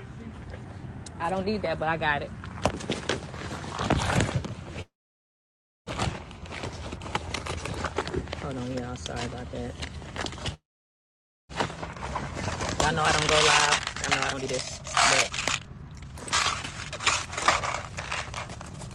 I don't need that, but I got it. Hold on, y'all. Sorry about that. I know I don't go live. I know I don't do this, but.